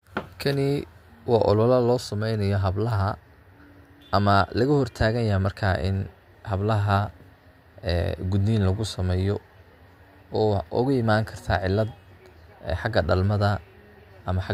Kani waa olola losameyniya hablaha ama laga hor tagan yahay marka in hablaha en gudnin in lugu sameyo ogu iman karta cilad eh xaga dhalmada ama